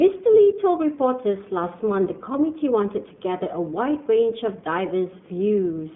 Mister Lee told reporters last month the committee wanted to gather a wide range of diverse views